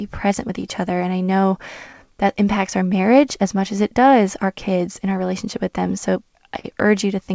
present with each other. And I know that impacts our marriage as much as it does our kids and our relationship with them. So I urge you to think